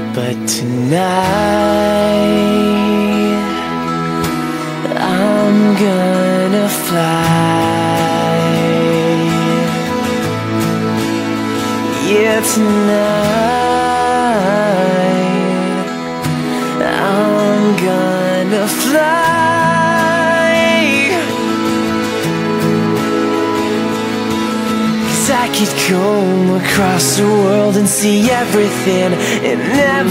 But tonight side. Yeah, tonight I'm gonna fly. Cause I could come across the world and see everything and never